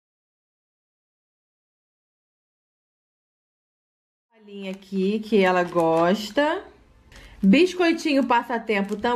colocar os lanchinhos da Lilo. A Lilo vai levar essa balinha aqui que ela gosta. Biscoitinho passatempo